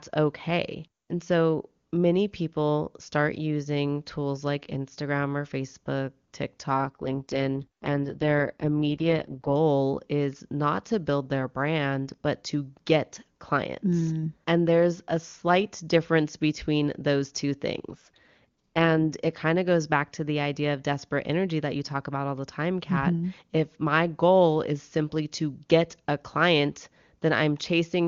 okay. And so many people start using tools like Instagram or Facebook, TikTok, LinkedIn, and their immediate goal is not to build their brand, but to get clients. Mm. And there's a slight difference between those two things. And it kind of goes back to the idea of desperate energy that you talk about all the time, Kat. Mm-hmm. If my goal is simply to get a client, then I'm chasing,